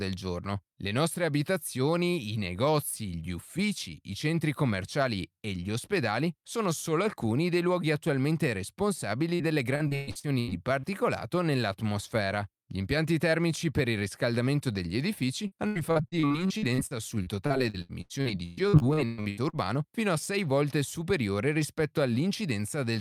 del giorno. Le nostre abitazioni, i negozi, gli uffici, i centri commerciali e gli ospedali sono solo alcuni dei luoghi attualmente responsabili delle grandi emissioni di particolato nell'atmosfera. Gli impianti termici per il riscaldamento degli edifici hanno infatti un'incidenza sul totale delle emissioni di CO2 in ambito urbano fino a 6 volte superiore rispetto all'incidenza del